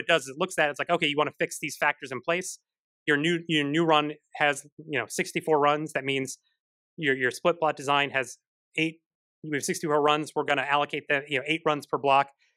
it does is it looks at it, it's like okay, you want to fix these factors in place. Your new your new run has you know 64 runs. That means your your split plot design has eight we have sixty-four runs. We're going to allocate that, you know, eight runs per block,